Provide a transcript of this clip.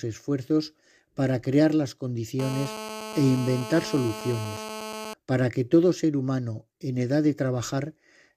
esfuerzos para crear las condiciones e inventar soluciones, para que todo ser humano en edad de trabajar